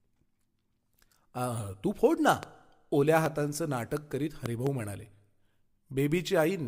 तू फोड ना ओल्या हातांचं नाटक करीत हरिभाऊ म्हणाले बेबीची आई